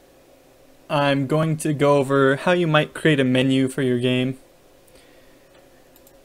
I'm going to go over how you might create a menu for your game.